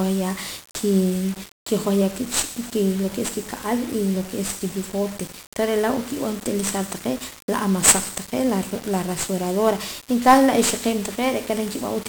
nkijohyaa ki ki lo que es kika'al lo que es kibigote entonce oontera laa' kib'an utilizar la amasaq taqee' la rasuradora en cambio la ixoqiib' taqee' nkib'an